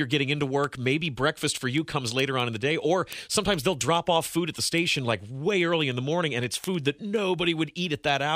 you're getting into work, maybe breakfast for you comes later on in the day, or sometimes they'll drop off food at the station like way early in the morning, and it's food that nobody would eat at that hour.